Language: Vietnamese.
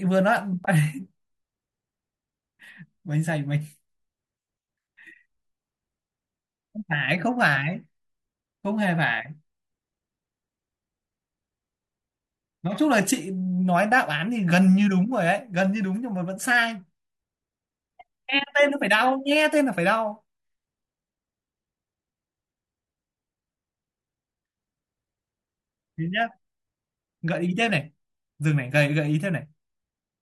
vừa nói nói bánh dày bánh không phải không phải không hề phải nói chung là chị nói đáp án thì gần như đúng rồi đấy gần như đúng nhưng mà vẫn sai nghe tên nó phải đau nghe tên là phải đau thế nhá gợi ý thêm này dừng này gợi gợi ý thêm này